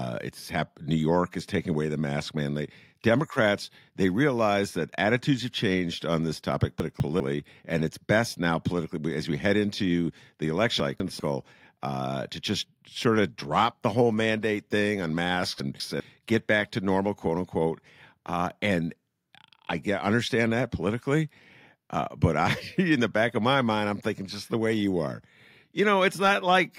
it's hap- New York is taking away the mask mandate. Democrats they realize that attitudes have changed on this topic politically, and it's best now politically as we head into the election cycle uh, to just sort of drop the whole mandate thing on masks and get back to normal, quote unquote. Uh, and I get understand that politically. Uh, but I, in the back of my mind, I'm thinking just the way you are you know, it's not like